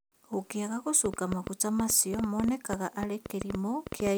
Ũngĩaga gũcunga maguta macio monekaga arĩ kĩrimũ kĩa